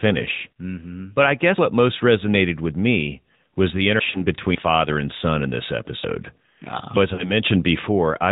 finish. Mm-hmm. But I guess what most resonated with me was the interaction between father and son in this episode. Ah. You as mentioned before, I've